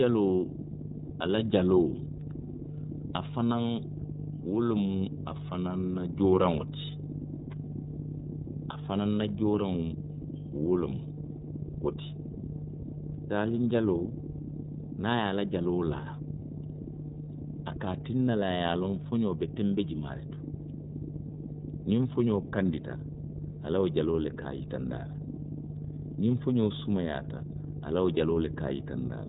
Jaloo, a la jaloo. a fanaŋ, wo lemu afanaŋ na jooraŋo ti. A fanaŋ na jooraŋo, wo lemu wo ti. Taaliŋ jaloo. niŋ a ye a la jaloo laa. a ka a tinna le a ye a loŋ foxoo be tenbe jimaa le to. Niŋ foxoo kandita. a la wo jaloo le ka a yitandi a la. Niŋ foňoo sumayaata, a la wo jaloo le ka a yitandi a